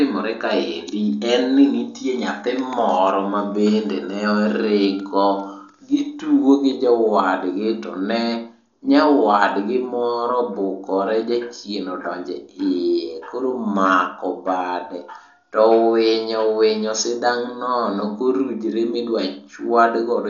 timore kaendi en ni nitie nyathi moro mabende ne oriko gitugo gi jowadgi to ne nyawadgi moro obukore jachien odonjeiye. Koro omako bade to owinyo owinyo sidang' nono korujre midwachwadgodo